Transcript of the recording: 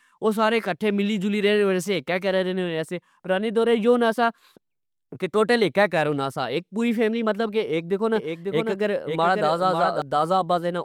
او سارے ملی جلی رہنے ہونے سے ۔اکہ کرہ رہنے ہونے سے پرانے دور اچ یو ہونا سا ، کہ ٹوٹل اکہ کر ہونا سا اک پوری فیملی مطلب کہ اک دیکھو نا اک اگر ماڑا دازا ابا سے نا